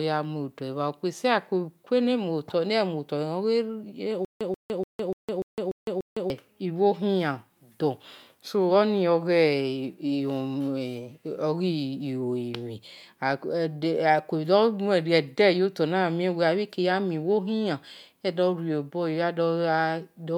ibho-khi na do, so owi oghi izo-limhin egha riede-goado-mi-ibho khina, ado-loli